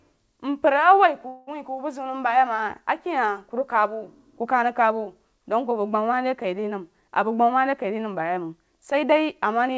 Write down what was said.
mpər a woi ku wuh ku bəng bu zeun nəm ba yeh məng hah a kei yah ku rig ka wuh ku kah rig kab wuh dəng ku bəng gbah ma re kai re nəm a bəng gbah ba dah kai rí nəm ba yah məng sah dəi ama rig